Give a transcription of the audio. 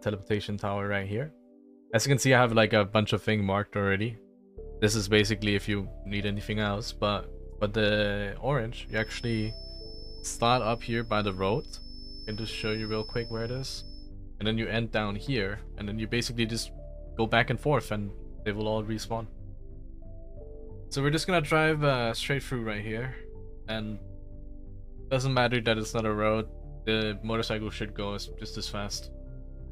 teleportation tower right here. As you can see I have like a bunch of thing marked already. This is basically if you need anything else but but the orange you actually start up here by the road can just show you real quick where it is. And then you end down here, and then you basically just go back and forth, and they will all respawn. So we're just gonna drive uh, straight through right here, and doesn't matter that it's not a road, the motorcycle should go just as fast.